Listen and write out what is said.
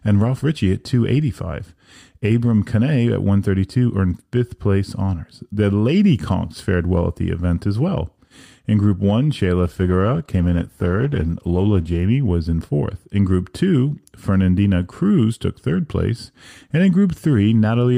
and Ralph Ritchie at 285. Abram Kane at 132 earned fifth place honors. The Lady Conchs fared well at the event as well. In Group 1, Shayla Figueroa came in at third, and Lola Jamie was in fourth. In Group 2, Fernandina Cruz took third place. And in Group 3, Natalie